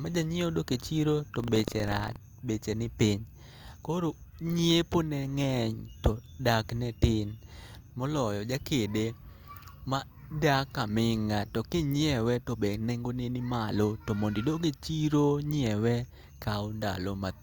janyiewo dok e chiro to beche rach, beche ni piny. Koro nyiepo ne ng'eny to dakne tin. Moloyo jakede ma dak aming'a to kinyiewe to be nengone ni malo. To mondidog e chiro nyiewe kawo ndalo